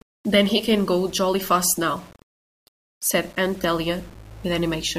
"Then he can go jolly fast now," said Aunt Dahlia with animation.